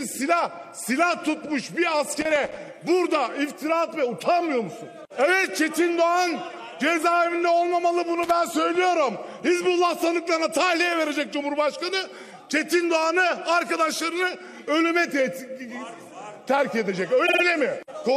silah, silah tutmuş bir askere burada iftira atma utanmıyor musun? Evet Çetin Doğan cezaevinde olmamalı bunu ben söylüyorum. Hizbullah sanıklarına tahliye verecek Cumhurbaşkanı. Çetin Doğan'ı arkadaşlarını ölüme terk edecek öyle mi?